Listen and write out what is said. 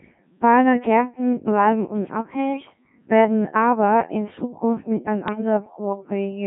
Beide Gärten bleiben unabhängig, werden aber in Zukunft miteinander kooperieren.